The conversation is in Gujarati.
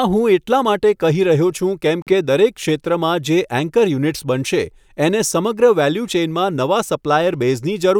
આ હું એટલા માટે કહી રહ્યો છું કેમ કે દરેક ક્ષેત્રમાં જે ઍન્કર યુનિટ્સ બનશે એને સમગ્ર વૅલ્યુ ચૅઇનમાં નવા સપ્લાયર બૅઝની જરૂર